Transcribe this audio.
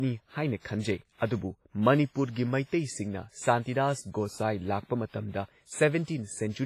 ꯍꯥꯏꯅ ꯈꯟꯖꯩ ꯑꯗꯨꯕꯨ ꯃꯅꯤꯄꯨꯔꯒꯤ ꯃꯩꯇꯩꯁꯤꯡꯅ ꯁꯥꯟꯇꯤꯗꯥꯁ ꯒꯣꯁꯥꯏ ꯂꯥꯛꯄ ꯃꯇꯝꯗ ꯁꯕꯦꯟꯇꯤꯟ ꯁꯦꯟꯆꯨꯔꯤ